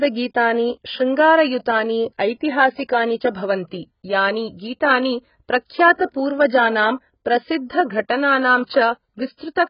शृङ्गारयुतानि ऐतिहासिकानि च भवन्ति, यानि गीतानि प्रख्यातपूर्वजानां प्रसिद्धघटनानां च विस्तृतकथाः